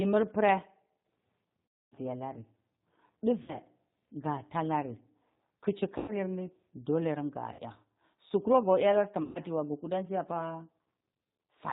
Yimir preh vi alari dufe gatalari kuci karir ni dole ngeh ga ya su kurai go yanar tim adiwai kudi ndzai apa